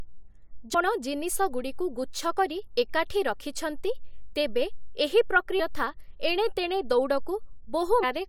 ଆପଣ ଜିନିଷଗୁଡ଼ିକୁ ଗୁଚ୍ଛକରି ଏକାଠି ରଖିଛନ୍ତି, ତେବେ ଏହି ପ୍ରକ୍ରିୟା ଅଯଥା ଏଣେ ତେଣେ ଦୌଡ଼କୁ ବହୁମାତ୍ରାରେ